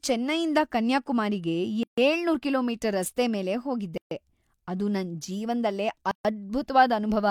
ಚೆನ್ನೈಯಿಂದ ಕನ್ಯಾಕುಮಾರಿಗೆ ಏಳುನೂರು ಕಿಲೋ.ಮೀಟರ್. ರಸ್ತೆ ಮೇಲೇ ಹೋಗಿದ್ದೆ, ಅದು ನನ್ ಜೀವ್ನದಲ್ಲೇ ಅದ್ಭುತ್ವಾದ್ ಅನುಭವ